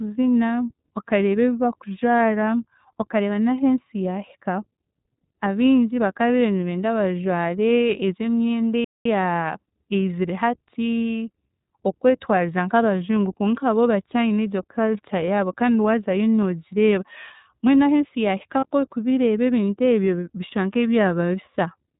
bakuzina okareeba ebi bakujwara okareeba n'ah'ensi yaahika, abingi bakaabiire nibenda bajware ezi emyenda eya eizire hati, okwetwaza nk'abajungu konka bo bakyaine egyo culture yaabo kandi waazayo noogireeba. Mbwenu ah'ensi yaahika kwokubireeba ebintu ebyo bishwa nk'ebyaba bisa